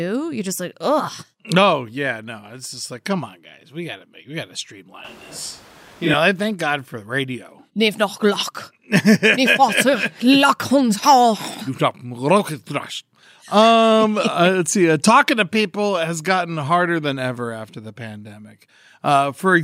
You're just like, ugh. Oh yeah, no, it's just like, come on, guys, we gotta make, we gotta streamline this. You know, I thank God for the radio. Nicht noch Glock. Nicht Glock uns Um, uh, let's see. Uh, talking to people has gotten harder than ever after the pandemic. Uh, for